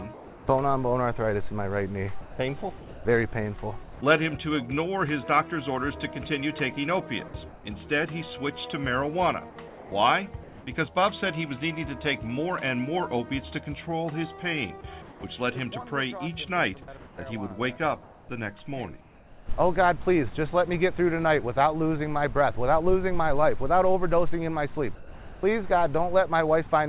bone on bone arthritis in my right knee. Painful? Very painful. Led him to ignore his doctor's orders to continue taking opiates. Instead, he switched to marijuana. Why? because Bob said he was needing to take more and more opiates to control his pain, which led him to pray each night that he would wake up the next morning. Oh God, please, just let me get through tonight without losing my breath, without losing my life, without overdosing in my sleep. Please, God, don't let my wife find